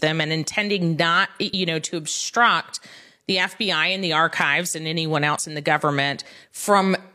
them, and intending not, you know, to obstruct the FBI and the archives and anyone else in the government from